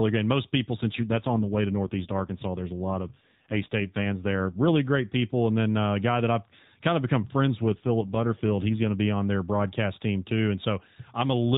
really good. And most people, since you are that's on the way to Northeast Arkansas, there's a lot of A State fans there. Really great people. And then uh, a guy that I've kind of become friends with, Philip Butterfield, he's going to be on their broadcast team too. And so I'm a little